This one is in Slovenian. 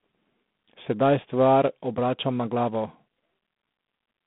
Sedaj stvar obračam na glavo.